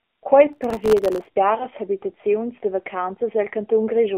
Quei pervia dallas biaras habitaziuns da vacanzas el cantun Grischun.